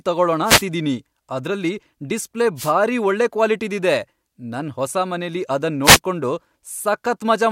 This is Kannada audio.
ತಗೊಳಣ ಅಂತಿದೀನಿ, ಅದ್ರಲ್ಲಿ ಡಿಸ್ಪ್ಲೇ ಭಾರೀ ಒಳ್ಳೆ ಕ್ವಾಲಿಟಿದಿದೆ.. ನನ್ ಹೊಸ ಮನೆಲಿ ಅದನ್ ನೋಡ್ಕೊಂಡು ಸಖತ್ ಮಜಾ